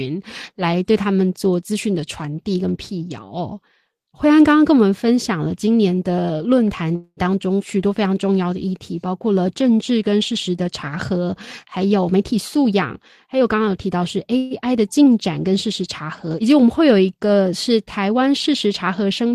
来对他们做资讯的传递跟辟谣。惠安刚刚跟我们分享了今年的论坛当中许多非常重要的议题，包括了政治跟事实的查核，还有媒体素养，还有刚刚有提到是 AI 的进展跟事实查核，以及我们会有一个是台湾事实查核生